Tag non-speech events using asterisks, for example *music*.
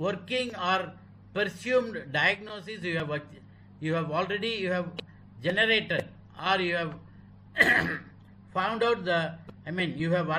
working or presumed diagnosis you have you have already you have generated or you have *coughs* found out the i mean you have